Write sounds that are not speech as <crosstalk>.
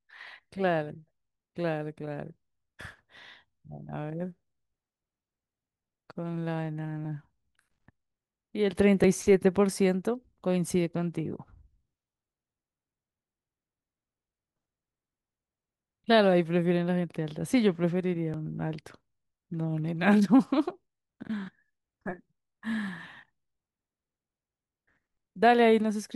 Claro, claro, claro. Bueno, a ver, con la enana. Y el 37% coincide contigo. Claro, ahí prefieren la gente alta. Sí, yo preferiría un alto, no un enano. <laughs> Dale, ahí nos